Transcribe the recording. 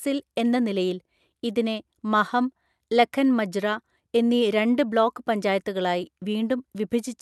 എന്ന നിലയിൽ, ഇതിനെ മഹം, ലഖൻ മജ്റ എന്നീ രണ്ട് ബ്ലോക്ക് പഞ്ചായത്തുകളായി വീണ്ടും വിഭജിച്ചിരിക്കുന്നു.